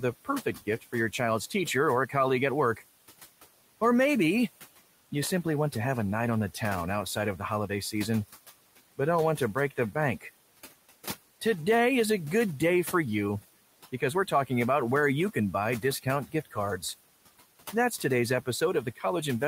the perfect gift for your child's teacher or a colleague at work. Or maybe you simply want to have a night on the town outside of the holiday season, but don't want to break the bank. Today is a good day for you because we're talking about where you can buy discount gift cards. That's today's episode of the College